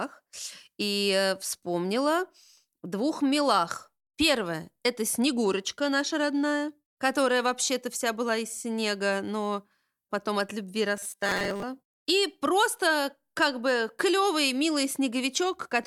И э, вспомнила двух милах. Первое – это Снегурочка наша родная, которая вообще-то вся была из снега, но потом от любви растаяла. И просто как бы клевый, милый снеговичок, который